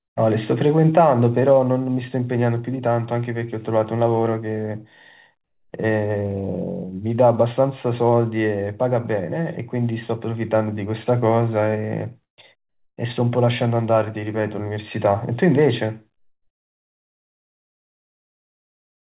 No, le sto frequentando, però non mi sto impegnando più di tanto, anche perché ho trovato un lavoro che eh, mi dà abbastanza soldi e paga bene, e quindi sto approfittando di questa cosa e, e sto un po' lasciando andare, ti ripeto, l'università. E tu invece?